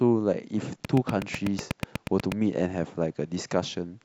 so like if two countries were to meet and have like a discussion